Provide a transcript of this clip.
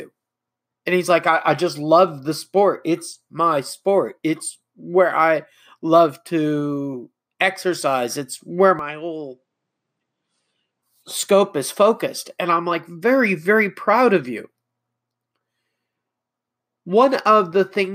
And he's like, I, I just love the sport. It's my sport. It's where I love to exercise. It's where my whole scope is focused. And I'm like, very, very proud of you one of the things